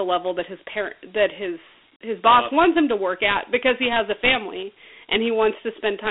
the level that his parent that his his boss, boss. wants him to work at because he has a family and he wants to spend time